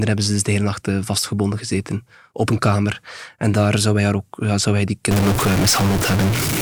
hebben ze dus de hele nacht eh, vastgebonden gezeten op een kamer. En daar zou wij haar ook, ja, zou die kinderen ook eh, mishandeld hebben.